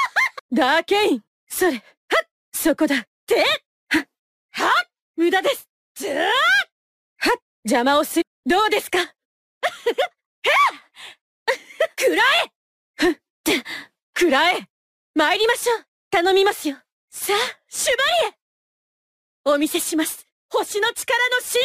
ダーケインそれ。そこだてはは無駄ですずーは邪魔をすどうですかくらえくらえ参りましょう頼みますよさあ、シュバリエお見せします。星の力の真